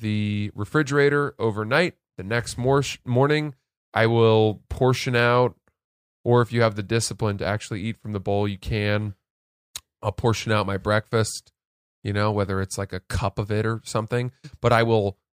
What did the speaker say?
the refrigerator overnight. The next mor- morning, I will portion out, or if you have the discipline to actually eat from the bowl, you can. I'll portion out my breakfast, you know, whether it's like a cup of it or something, but I will